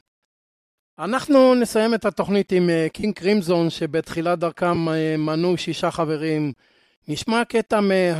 אנחנו נסיים את התוכנית עם אה, קינג קרימזון, שבתחילת דרכם אה, מנו שישה חברים. נשמע קטע